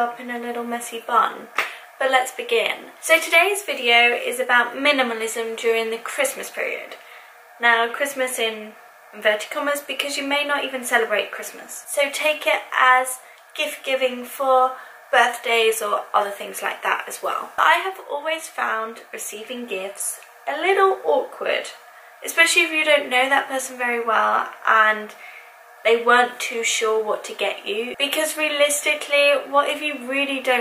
up in a little messy bun. But let's begin. So today's video is about minimalism during the Christmas period. Now, Christmas in inverted commas because you may not even celebrate Christmas. So take it as gift giving for birthdays or other things like that as well. I have always found receiving gifts a little awkward, especially if you don't know that person very well and they weren't too sure what to get you. Because realistically, what if you really don't